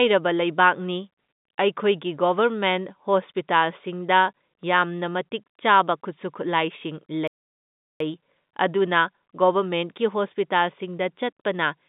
ꯂꯥꯏꯔꯕ ꯂꯩꯕꯥꯛꯅꯤ, ꯑꯩꯈꯣꯏꯒꯤ ꯒꯣꯕꯔꯃꯦꯟꯠ ꯍꯣꯁꯄꯤꯇꯥꯜꯁꯤꯡꯗ ꯌꯥꯝꯅ ꯃꯇꯤꯛ ꯆꯥꯕ ꯈꯨꯠꯁꯨ ꯈꯨꯠꯂꯥꯏꯁꯤꯡ ꯂꯩ, ꯑꯗꯨꯅ ꯒꯣꯕꯔꯃꯦꯟꯠꯀꯤ ꯍꯣꯁꯄꯤꯇꯥꯜꯁꯤꯡꯗ ꯆꯠꯄꯅ